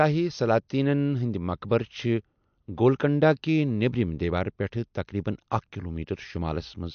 شٲہی سلاطینن ہٕنٛدِ مقبرٕ چھِ گولکنڈہ کہِ نیٔبرِمہِ دیوارٕ پٮ۪ٹھٕ تقریباً اکھ کلومیٹر شُمالس منٛز